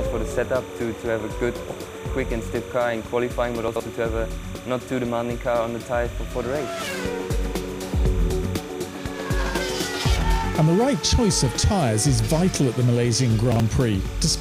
for the setup to, to have a good, quick and stiff car in qualifying, but also to have a not too demanding car on the tires for, for the race. and the right choice of tyres is vital at the Malaysian Grand Prix.